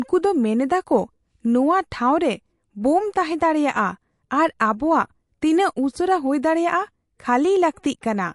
ᱩᱝᱠᱩ ᱫᱚ ᱢᱮᱱᱮᱫᱟ ᱠᱩ ᱱᱚᱣᱟ ᱴᱷᱟᱸᱣ ᱨᱮ ᱵᱳᱢ ᱛᱟᱦᱮᱸ ᱫᱟᱲᱮᱭᱟᱜᱼᱟ ᱟᱨ ᱟᱵᱩᱣᱟᱜ ᱛᱤᱱᱟᱹᱜ ᱩᱥᱟᱹᱨᱟ ᱦᱩᱭ ᱫᱟᱲᱮᱭᱟᱜ ᱠᱷᱟᱹᱞᱤᱭ ᱞᱟᱹᱜᱛᱤ ᱠᱟᱱᱟ ᱾